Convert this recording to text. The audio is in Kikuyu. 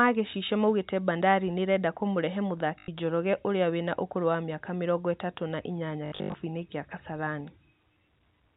ma Gĩchichio maũgite Bandari nĩrenda kũmũrehe mũthaki Njoroge ũrĩa wĩna ũkũrũ wa Miaka mĩrongo ĩtatũ na inyanya kĩrabuinĩ kĩa Kasarani